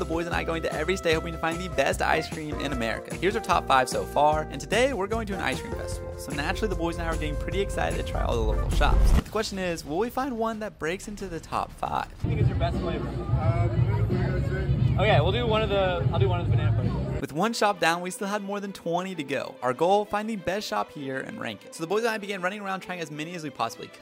the boys and I going to every state hoping to find the best ice cream in America. Here's our top five so far, and today we're going to an ice cream festival. So naturally the boys and I are getting pretty excited to try all the local shops. The question is, will we find one that breaks into the top five? What do you think is your best flavor? Um, Okay, we'll do one of the. I'll do one of the banana With one shop down, we still had more than 20 to go. Our goal, find the best shop here and rank it. So the boys and I began running around trying as many as we possibly